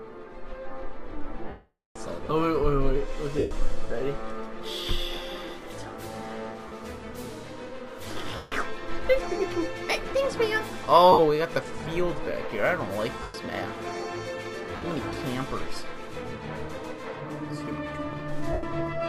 Oh, wait, wait, wait. Look Ready? Thanks, Oh, we got the field back here. I don't like this map. Too many campers.